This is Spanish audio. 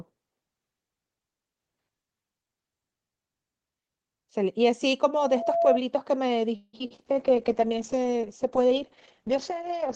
Se le- Y así como de estos pueblitos que me dijiste que, que también se, se puede ir, yo sé de, o